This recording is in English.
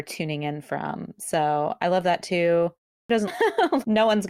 tuning in from. So, I love that too. doesn't no one's